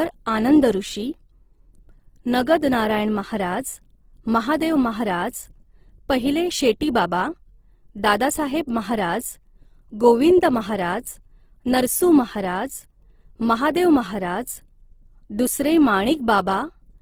आनंदॠषी, नगदनारायण महाराज, महादेव महाराज पहिले शेटीबाबा, दादासाहेब महाराज गोविंद महाराज नरसू महाराज महादेव महाराज दुसरे माणिकबाबा